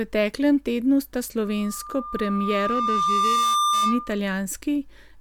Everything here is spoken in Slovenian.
preteklem tednu sta slovensko premiero doživela en italijanski